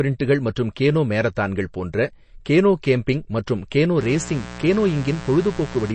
ஸ்ப்ரிண்ட்கள் மற்றும் கேனோ மேரத்தான்கள் போன்ற கேனோ கேம்பிங் மற்றும் கேனோ ரேசிங் கேனோயிங்கின் பொழுதுபோக்கு